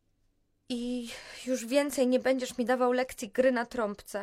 i już więcej nie będziesz mi dawał lekcji gry na trąbce.